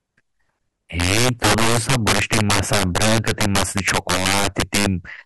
Em todos os sabores. Tem massa branca, tem massa de chocolate, tem,